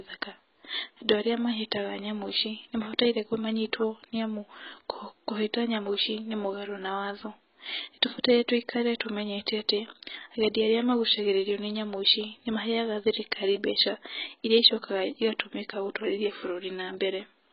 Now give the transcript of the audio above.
gĩthaka. Andũ arĩa mahĩtaga nyamũ ici nĩ mabataire kũ manyitwo nĩ amu kũ, kũhĩta nyamũ ici nĩ mũgarũ na watho. Nĩ tũbataire tũikare tũmenyete atĩ agendi arĩa magucagĩrĩrio nĩ nyamũ ici nĩ maheaga thirikari mbeca iria icokaga igatũmĩka gũtwarithia bũrũri na mbere.